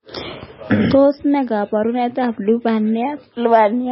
Tos ne kaborunoikab lubaniat